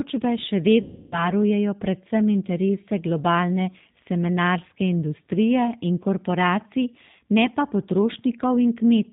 Določbe še vedno varujejo predvsem interese globalne semenarske industrije in korporacij, ne pa potrošnikov in kmetov.